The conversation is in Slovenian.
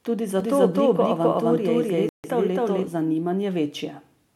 Tudi za to obliko avantur je iz leta v leto zanimanje večje.